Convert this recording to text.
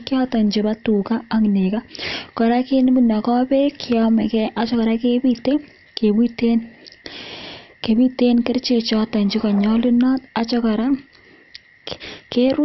choton chepo tuga ak nego kora kinogoo beek cheomege ak kora kebit kebiten kerichek choton che konyolunot ak kora kerut